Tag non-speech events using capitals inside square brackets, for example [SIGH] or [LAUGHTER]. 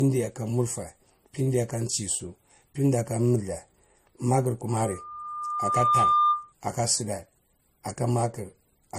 pindi akan mulfe pindi akan nsisu, pindi akan mulge, maker kumeri akan tan akan [UNINTELLIGIBLE]